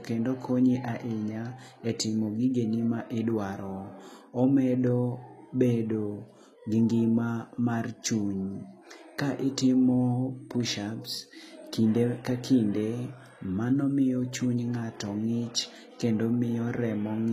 kendo konyi ahinya e timo gigeni ma idwaro. Omedo bedo gi ngima mar chuny. Ka itimo push ups kinde ka kinde, mano miyo chuny ng'ato ng'ich kendo miyo remo